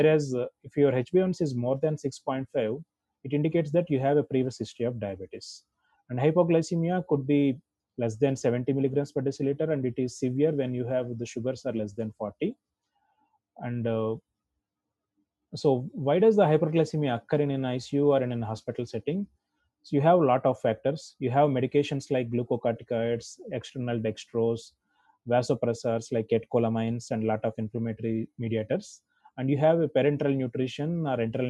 Whereas uh, if your HbA1c is more than 6.5, it indicates that you have a previous history of diabetes. And hypoglycemia could be less than 70 milligrams per deciliter, and it is severe when you have the sugars are less than 40. And uh, so why does the hyperglycemia occur in an ICU or in an hospital setting? So you have a lot of factors. You have medications like glucocorticoids, external dextrose, vasopressors like catecholamines, and lot of inflammatory mediators and you have a parenteral nutrition or enteral